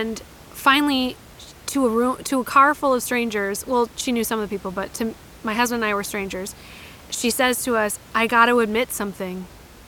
finally to a room to a car full of strangers well she knew some of the people but to my husband and i were strangers she says to us i gotta admit something